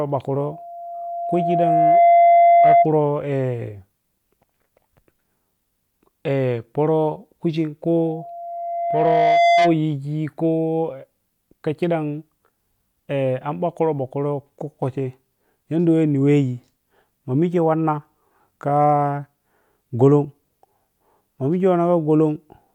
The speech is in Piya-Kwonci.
bakro kho khidan bakro pərə kucin kho pərə kho yiji kho kha khidan an bakro ɓakro, khok kho khei yadda weh ni wehji ma mikhe wanna kha gulum, ma mikhe wanna kha gulum